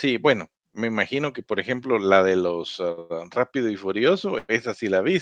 si, bueno, me imagino que, por ejemplo, la de los, ah, Rápido y Furioso, esa sí la